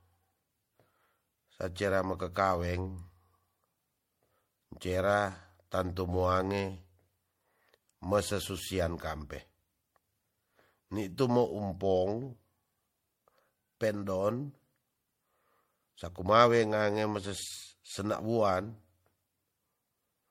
sa cera make kaweng, cera tantu mo ange mese susiang kampe nitu mo umpong pendon sakumawe ngange meses senawuan